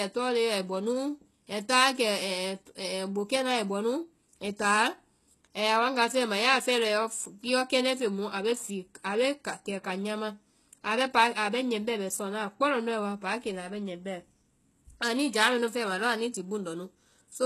tɔlee lɔ ai bɔ núu, ai táa wa kɛ bokɛ naã ai bɔ núu, ai táa a ya wanga fɛma ya a fɛe lɔɔ kɛndɛ́ feŋ mu a bee kɛ kaŋ nyama, a bɛ páa-a bɛ nyɛmbɛɛ́ bɛ sɔna kpɔ lɔndɔ wa. Páakenaã bɛ nyɛmbɛɛ́, ani jáa mɛnu fɛma anuĩ ti buŋ nu, so